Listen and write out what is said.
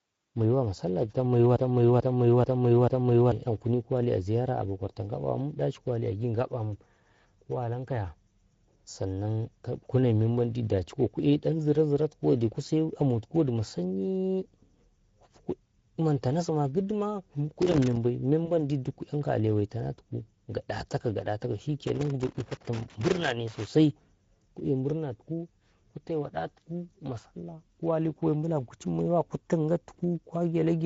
Maiwama sallah ditoh manta ankuni ku wali a ziyara aboh kwarta ngwaƃam ɗachi ku wali aboh kwarta ngwaƃam ku walankaya sannan sekunai memandi dachikaw ku'yai ziraw-zirawtuku wadi kusai amutuku wadi ma sanyi ku mantanasima gidi ka'iyam membai, memmandi dikku 'yankaw a lewuntana tuku gaɗatakaw-gaɗatakaw shikenan do eyi fatta murna tuku kutai wada tuku kutai waɗa tuku ma sallah ku wali kuwai nƃilama kuchi maiwa kutingatuku kwa gilagila